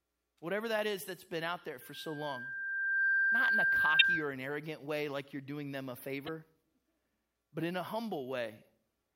Whatever that is that's been out there for so long, not in a cocky or an arrogant way like you're doing them a favor, but in a humble way